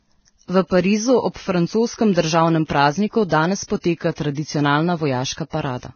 V Parizu ob francoskem državnem prazniku danes poteka tradicionalna vojaška parada.